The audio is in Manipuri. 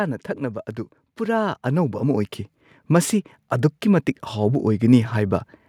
ꯊꯛꯅꯕ ꯑꯗꯨ ꯄꯨꯔꯥ ꯑꯅꯧꯕ ꯑꯃ ꯑꯣꯏꯈꯤ ꯫ ꯃꯁꯤ ꯑꯗꯨꯛꯀꯤ ꯃꯇꯤꯛ ꯍꯥꯎꯕ ꯑꯣꯏꯒꯅꯤ ꯍꯥꯏꯕ